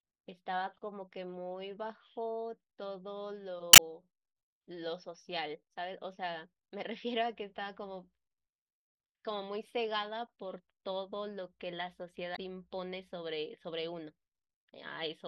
estaba como que muy bajo todo lo, lo social, ¿sabes? O sea, me refiero a que estaba como como muy cegada por todo lo que la sociedad impone sobre, sobre uno. A eso